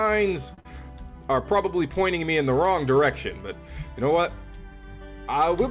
signs are probably pointing me in the wrong direction, but you know what? I will